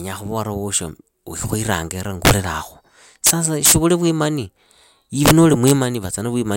khuvora woosho khuirangira ngulilakhu, sasa shi vuli vwimani? Iwe nuli mwimani vatsa na vwimani